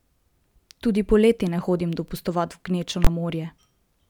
Tudi poleti ne hodim dopustovat v gnečo na morje.